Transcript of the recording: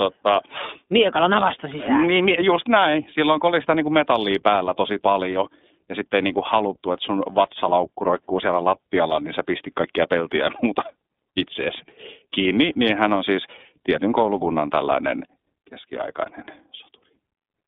totta... Miekalon avasta sisään. Niin, just näin. Silloin kun oli sitä niin kuin metallia päällä tosi paljon ja sitten ei niin kuin haluttu, että sun vatsalaukku roikkuu siellä lattialla, niin sä pisti kaikkia peltiä ja muuta itseesi kiinni. Niin hän on siis tietyn koulukunnan tällainen keskiaikainen soturi.